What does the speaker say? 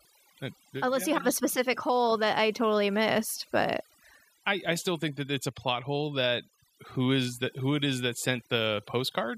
It, it, Unless yeah. you have a specific hole that I totally missed, but I, I still think that it's a plot hole that who is that who it is that sent the postcard,